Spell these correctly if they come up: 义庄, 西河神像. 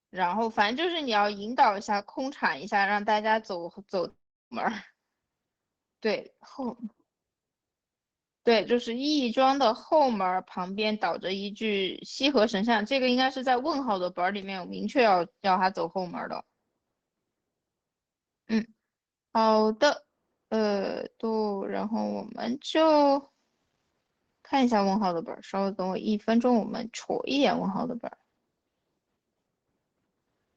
然后反正就是你要引导一下，空场一下，让大家走走门儿。对，后，对，就是义庄的后门儿旁边倒着一具西河神像，这个应该是在问号的本儿里面有明确要要他走后门儿的。嗯，好的，呃，对，然后我们就看一下问号的本儿，稍微等我一分钟，我们瞅一眼问号的本儿。